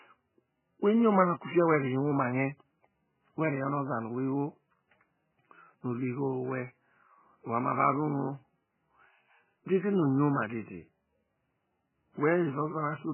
kua eyo ma ku fie were ho̱ woma ye we ye no oza no we wo no olu igho ho owhe wa ma va ro uwo dede no oyoma dede wo woze oza fio